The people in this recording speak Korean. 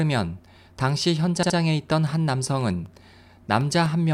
따르면 당시 현장에 있던 한 남성은 남자